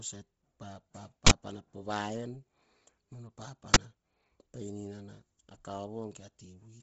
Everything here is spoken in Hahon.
po vaen. Mono papana o eninana eh kaovo ge ati vui.